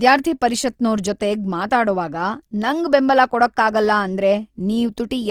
ವಿದ್ಯಾರ್ಥಿ ಪರಿಷತ್‌ನೋರ್‌ ಜೊತೆಗ್‌ ಮಾತಾಡೋವಾಗ ನಂಗ್‌ ಬೆಂಬಲ ಕೊಡಕ್ಕಾಗಲ್ಲ ಅಂದ್ರೆ ನೀವ್‌ ತುಟಿ